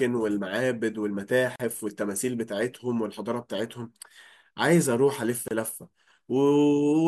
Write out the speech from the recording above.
والمعابد والمتاحف والتماثيل بتاعتهم والحضارة بتاعتهم عايز أروح ألف لفة و... و-